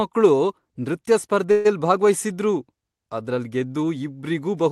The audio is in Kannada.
ಮಕ್ಳು ನೃತ್ಯ ಸ್ಪರ್ಧೆಲ್ ಭಾಗ್ವಹಿಸಿದ್ರು, ಅದ್ರಲ್ ಗೆದ್ದು ಇಬ್ರಿಗೂ